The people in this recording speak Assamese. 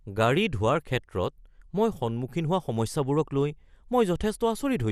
গাড়ী ধোৱাৰ ক্ষেত্ৰত মই সন্মুখীন হোৱা সমস্যাবোৰক লৈ মই যথেষ্ট আচৰিত